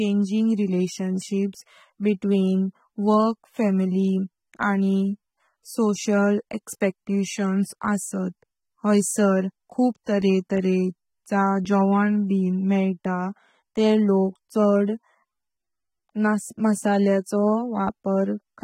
स्थिती बदलाची संबंध काम, फॅमिली, आनी समाजिक अपेक्शांसोबत आस्तात। हैसर खूप तरे तरे चा जोवन ब मेंठा ते लोक छड नसल्य चा